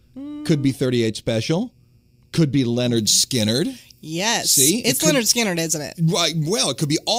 Mm. Could be 38 Special. Could be Lynyrd Skynyrd. Yes. See? It's it could, Lynyrd Skynyrd, isn't it? Right. Well, it could be all